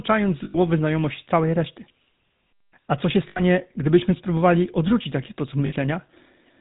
wyłączając z głowy znajomość całej reszty. A co się stanie, gdybyśmy spróbowali odrzucić taki sposób myślenia?